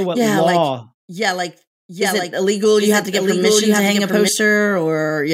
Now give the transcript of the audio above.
what yeah, law. Like, yeah, like, is it illegal? You have to get permission to hang a poster, or